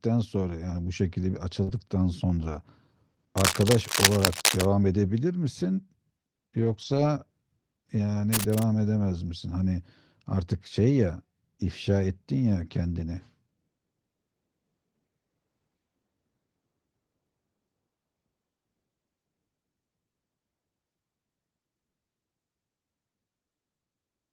sonra yani bu şekilde bir açıldıktan sonra arkadaş olarak devam edebilir misin? Yoksa yani devam edemez misin? Hani artık şey ya ifşa ettin ya kendini.